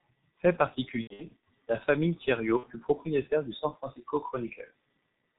Fait particulier, la famille Thieriot fut propriétaire du San Francisco Chronicle.